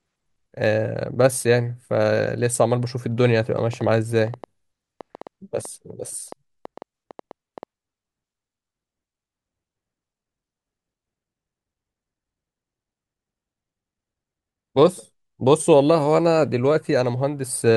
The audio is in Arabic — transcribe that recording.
آه، بس يعني فلسه عمال بشوف الدنيا هتبقى ماشية معايا ازاي بس بس بص بص والله هو انا دلوقتي انا مهندس